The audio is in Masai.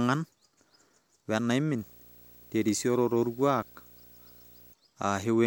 wenaimin terisioroto orkuak ashuu